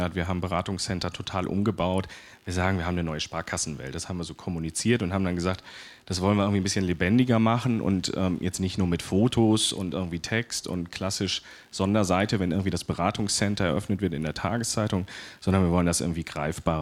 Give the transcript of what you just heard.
wir haben Beratungscenter total umgebaut. Wir sagen, wir haben eine neue Sparkassenwelt. Das haben wir so kommuniziert und haben dann gesagt, das wollen wir irgendwie ein bisschen lebendiger machen und ähm, jetzt nicht nur mit Fotos und irgendwie Text und klassisch Sonderseite, wenn irgendwie das Beratungscenter eröffnet wird in der Tageszeitung, sondern wir wollen das irgendwie greifbarer